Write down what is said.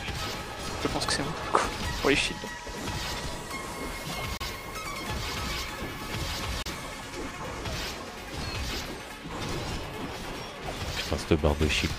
Je pense que c'est moi. Pour les shields. Putain, cette barre de shield,